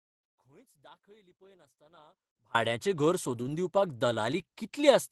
भाड्याचें घर सोदून दिवपाक दलाली कितली